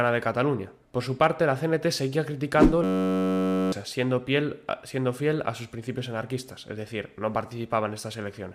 de Cataluña. Por su parte, la CNT seguía criticando burguesa, siendo, piel, siendo fiel a sus principios anarquistas, es decir, no participaba en estas elecciones,